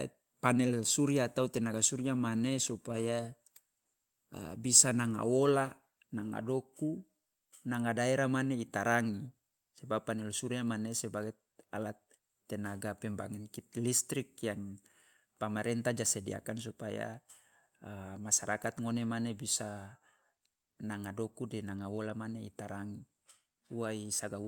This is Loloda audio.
panel surya atau tenaga surya mane supaya bisa nanga wola, nanga doku, nanga daerah mane i tarangi, sebab panel surya mane sebagai alat tenaga pembangkit listrik yang pamarenta ja sediakan supaya masyarakat ngone mane bisa nanga doku de nanga wola mane i tarangi ua i sagautu.